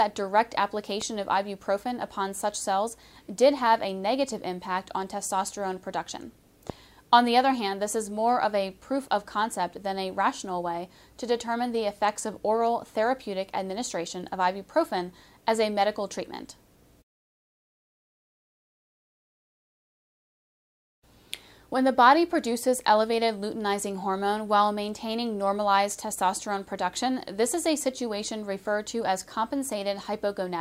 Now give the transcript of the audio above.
that direct application of ibuprofen upon such cells did have a negative impact on testosterone production. On the other hand, this is more of a proof of concept than a rational way to determine the effects of oral therapeutic administration of ibuprofen as a medical treatment. When the body produces elevated luteinizing hormone while maintaining normalized testosterone production, this is a situation referred to as compensated hypogonadism.